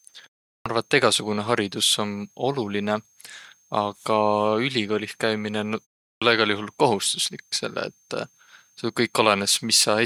Maq arva, et egäsugunõ haridus om olulinõ, aga ülikoolih käümine olõq egäl juhul kohustuslik, selle et tuu kõik olõnõs, mis saq